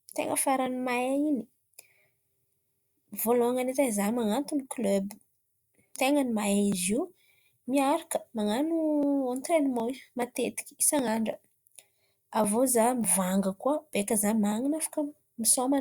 ten̈a ny farany mahay in̈y. Vôlohan̈y edy e izaho man̈aton̈o kleba ten̈a ny mahay izy io, miaraka man̈ano entrainimon matetiky isan'andra. Avy iô izaho izaho mivànga koà bekà izaho man̈ana misôma